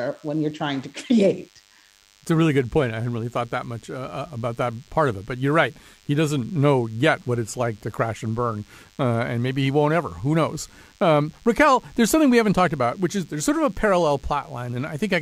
when you're trying to create. It's a really good point. I hadn't really thought that much uh, uh, about that part of it, but you're right. He doesn't know yet what it's like to crash and burn, uh, and maybe he won't ever. Who knows? Um, Raquel, there's something we haven't talked about, which is there's sort of a parallel plot line, and I think I